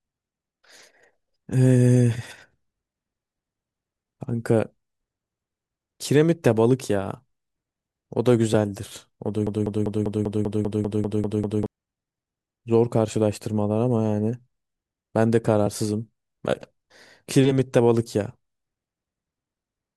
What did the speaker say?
Ee, kanka kiremit de balık ya. O da güzeldir. O da Zor karşılaştırmalar ama yani ben de kararsızım. Kiremitte balık ya.